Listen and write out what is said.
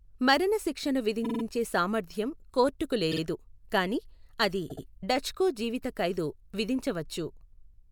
మరణశిక్షను విధించే సామర్థ్యం కోర్టుకు లేదు, కానీ అది డచ్కు జీవిత ఖైదు విధించవచ్చు.